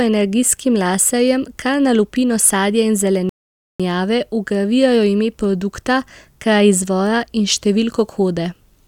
nizkoenergijskim laserjem kar na lupino sadja in zelenjave vgravirajo ime produkta, kraj izvora in številko kode.